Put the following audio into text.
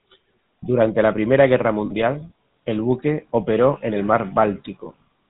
Durante la Primera Guerra Mundial, el buque operó en el mar Báltico.